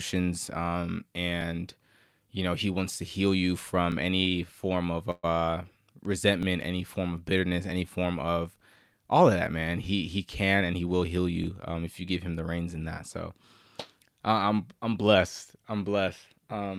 emotions, um, and you know he wants to heal you from any form of uh, resentment, any form of bitterness, any form of all of that. Man, he he can and he will heal you um, if you give him the reins in that. So uh, I'm I'm blessed. I'm blessed. Um,